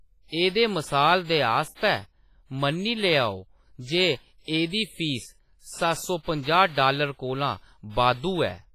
एह्‌दे मसाल दे आस्तै, मन्नी लैओ जे एह्‌‌‌दी फीस सत्त सौ पंजाह् डालर कोला बाद्धू ऐ।